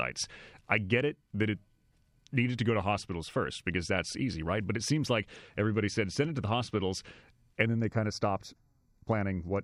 sites. I get it that it needed to go to hospitals first because that's easy, right? But it seems like everybody said send it to the hospitals and then they kind of stopped planning what